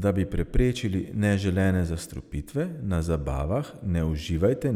Da bi preprečili neželene zastrupitve, na zabavah ne uživajte